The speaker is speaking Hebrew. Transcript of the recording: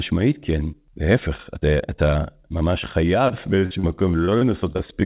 משמעית כן. להפך, אתה, אתה ממש חייב באיזשהו מקום לא לנסות להספיק